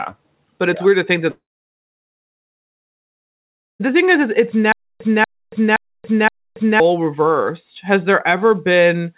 But it's yeah. weird to think that the thing is, is it's now. role reversed? Has there ever been